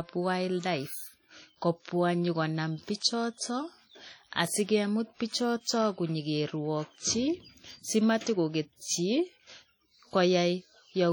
wildlife kopwa nyo konam bichoto asikemut bichoto nyekeruwakyi simatokoketyi koyaiyautyo